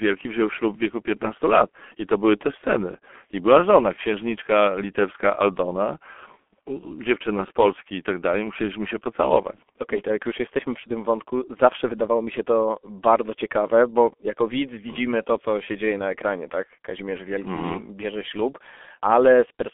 Wielki wziął ślub w wieku 15 15 lat. I to były te sceny. I była żona, księżniczka litewska Aldona, dziewczyna z Polski i tak dalej, musieliśmy się pocałować. Okej, okay, to jak już jesteśmy przy tym wątku, zawsze wydawało mi się to bardzo ciekawe, bo jako widz widzimy to, co się dzieje na ekranie, tak? Kazimierz Wielki mm -hmm. bierze ślub, ale z